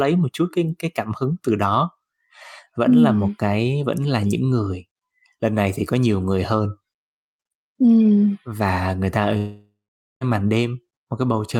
lấy một chút cái cái cảm hứng từ đó vẫn ừ. là một cái vẫn là những người lần này thì có nhiều người hơn ừ. và người ta ở màn đêm một cái bầu trời